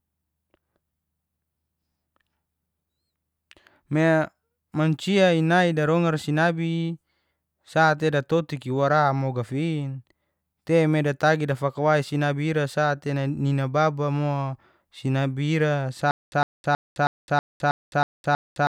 me mancia inai darongar sinabi sa'te datotik iwara mo gafin te me datagi dafakawai sinabi ira sate nai nina baba mo sinabi ira sa'te